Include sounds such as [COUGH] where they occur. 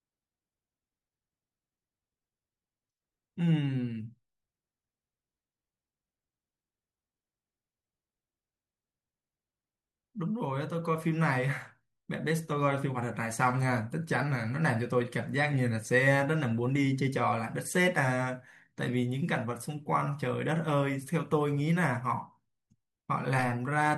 Ừm, đúng rồi á, tôi coi phim này [LAUGHS] bạn biết tôi coi phim hoạt hình này xong nha chắc chắn là nó làm cho tôi cảm giác như là sẽ rất là muốn đi chơi trò là đất sét à tại vì những cảnh vật xung quanh trời đất ơi theo tôi nghĩ là họ họ làm ra